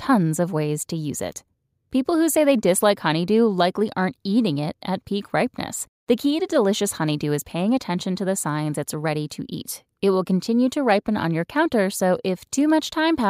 tons of ways to use it. People who say they dislike honeydew likely aren't eating it at peak ripeness. The key to delicious honeydew is paying attention to the signs it's ready to eat. It will continue to ripen on your counter, so if too much time